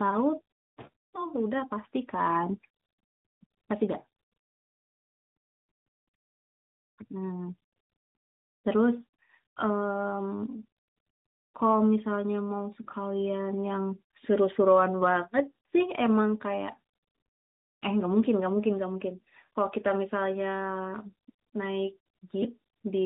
Sentalu tuh udah pasti kan? Pasti gak? Nah, terus em, kalau misalnya mau sekalian yang seru-seruan banget sih emang kayak eh nggak mungkin nggak mungkin nggak mungkin. Kalau kita misalnya naik jeep di